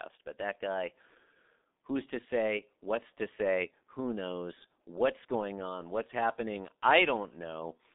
but that guy, who's to say? What's to say? Who knows? What's going on? What's happening? I don't know.